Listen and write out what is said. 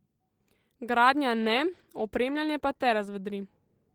Gradnja ne, opremljanje pa te razvedri.